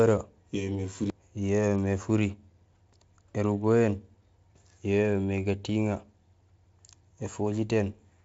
yo yoomé furi, érubahéén yo yoomé gatiŋee, éfojitéén